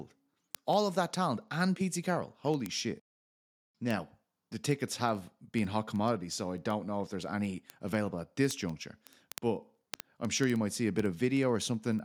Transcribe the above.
All of that talent and Pete Carroll. Holy shit. Now, the tickets have been hot commodities, so I don't know if there's any available at this juncture. But I'm sure you might see a bit of video or something